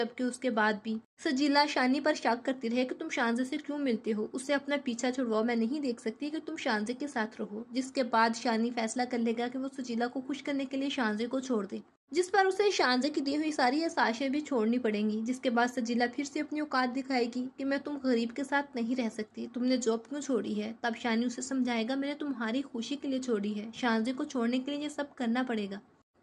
जब के उसके बाद भी सजीला शानी पर शक करती रहे कि तुम शानजे से क्यों मिलते हो उसे अपना पीछा छुड़वाओ मैं नहीं देख सकती कि तुम शानजे के साथ रहो जिसके बाद शानी फैसला कर लेगा कि वो सजीला को खुश करने के लिए शानजे को छोड़ दे जिस पर उसे शांजे की दी हुई सारी आशाएं भी छोड़नी पड़ेंगी जिसके बाद सजीला फिर से अपनी औकात दिखाएगी कि मैं तुम गरीब के साथ नहीं रह सकती तुमने जॉब क्यों छोड़ी है तब शानी उसे समझाएगा मैंने तुम्हारी खुशी के लिए छोड़ी है शांजे को छोड़ने के लिए ये सब करना पड़ेगा